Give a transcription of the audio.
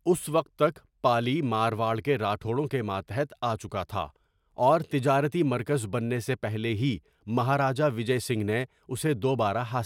اس وقت تک، پالی مارواڑ کے راٹھوڑوں کے ماتحت آچکا تھا، اور تجارتی مرکز بننے سے پہلے ہی مہاراجہ وجے سنگھ نے اسے دوبارہ حاصل